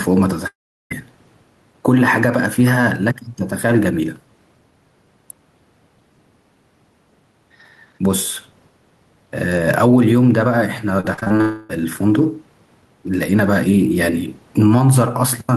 فوق ما تتخيل يعني كل حاجة بقى فيها لك أن تتخيل جميلة بص آه، أول يوم ده بقى احنا دخلنا الفندق لقينا بقى ايه يعني المنظر اصلا